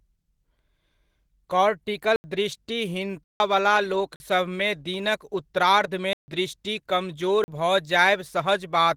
cortical दृष्टिहीनता वला लोकसभमे दिनक उत्तरार्धमे दृष्टि कमजोर भऽ जायब सहज बात